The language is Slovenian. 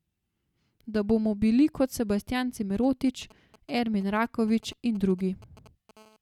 Da bomo bili kot Sebastjan Cimerotić, Ermin Raković in drugi.